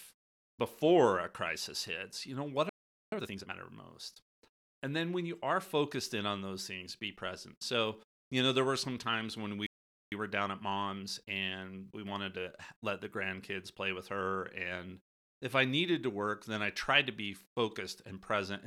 before a crisis hits, you know, what are the things that matter most? And then when you are focused in on those things, be present. So, you know, there were some times when we were down at mom's and we wanted to let the grandkids play with her. And if I needed to work, then I tried to be focused and present